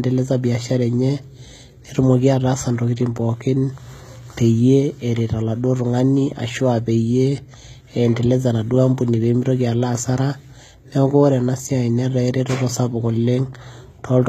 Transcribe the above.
aendeleza biashara enye, netumoki ataasa intokitin pookin peyie eret oladuoo tungani ashu aa peyie endeleza enaduoo ampuni pee mitoki alo asara. neeku ore ena siai netaa eretoto sapuk oleng